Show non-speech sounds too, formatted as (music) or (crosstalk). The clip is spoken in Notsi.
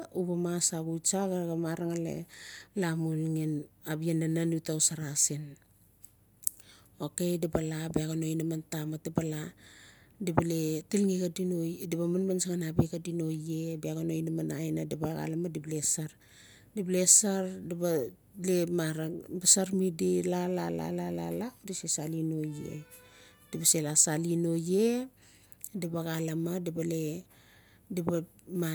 uba mas axuu tsa xaxa marang ngali la amulugen abia nanen uta xosara sin (noise) okay di ba la bia xano inamantamata di ba la di ba le tilngi xadi no le di ba manman sangan abia xadi no ie bia xan no inaman aina di ba xalame di ba le sar di ba le sar di ba le mara sar mi di la-la-la-la di (noise) se sali no ie (noise) di ba se la sali no ie di ba xalame di ba le di ba